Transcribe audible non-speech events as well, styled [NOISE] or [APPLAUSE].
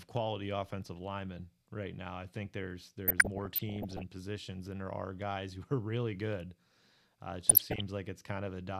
quality offensive linemen right now. I think there's there's more teams and positions than there are guys [LAUGHS] who are really good. Uh, it just seems like it's kind of a